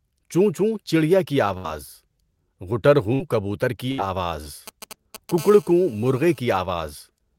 چوں چوں چڑیا کی آواز، غٹرغوں کبوتر کی آواز، ککڑوں کوں مرغے کی آواز،